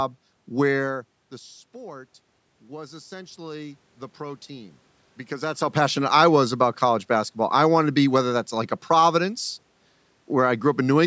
where the sport was essentially the pro team because that's how passionate I was about college basketball. I wanted to be, whether that's like a Providence, where I grew up in New